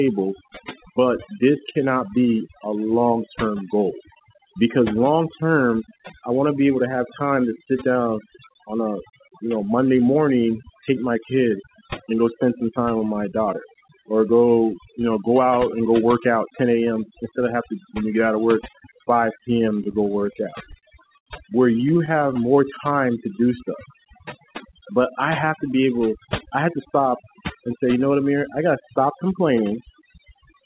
table. But this cannot be a long term goal because long term, I want to be able to have time to sit down on a you know Monday morning, take my kid and go spend some time with my daughter, or go you know go out and go work out 10 a.m. instead of have to when you get out of work 5 p.m. to go work out where you have more time to do stuff. But I have to be able, I have to stop and say, you know what, Amir, I got to stop complaining